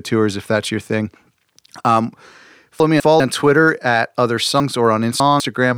tours if that's your thing. Um, follow me on Twitter at other songs or on Instagram